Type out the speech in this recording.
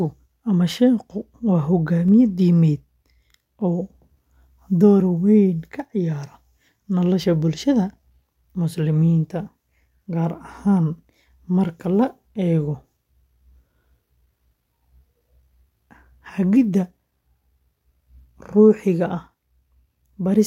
ama sheekhu waa hoggaamiye diimeed oo door weyn ka ciyaara nolosha bulshada Muslimiinta, gaar ahaan marka la eego hagidda ruuxiga ah, barista